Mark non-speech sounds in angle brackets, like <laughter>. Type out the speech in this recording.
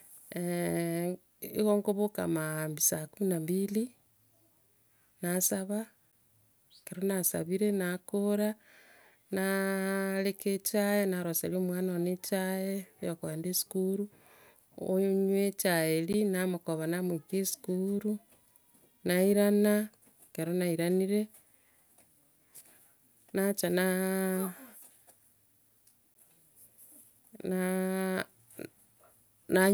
<hesitation> igo nkoboka maambia saa kumi na mbili, naasaba, ekero naasabire, nakoora, na <hesitation> areka echae, naroseria omwana one echae, oyokogenda esukuru, onywa echae eria, namokoba namoikia esukuru, nairana, kero nairanire, nacha na <hesitation> na <hesitation> un- nanywa